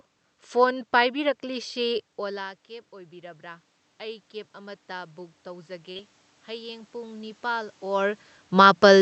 Phone ꯄꯥꯏꯕꯤꯔꯛꯂꯤꯁꯤ ꯑꯣꯂꯥ cab ꯑꯣꯏꯕꯤꯔꯕ꯭ꯔꯥ? ꯑꯩ ꯀꯦꯕ ꯑꯃꯇ ꯕꯨꯛ ꯇꯧꯖꯒꯦ, ꯍꯌꯦꯡ ꯄꯨꯡ ꯅꯤꯄꯥꯜ ꯑꯣꯔ ꯃꯥꯄꯜ